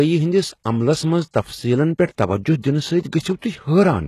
ہندس عملس منٛز تفصیلن پیٹھ توجہ دنہٕ سۭتۍ گژھِو تُہۍ حیران۔